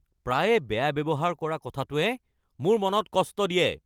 প্ৰায়ে বেয়া ব্যৱহাৰ কৰা কথাটোৱে মোৰ মনত কষ্ট দিয়ে।